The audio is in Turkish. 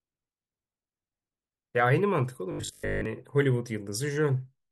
Ya aynı mantık oğlum işte yani Hollywood yıldızı jön.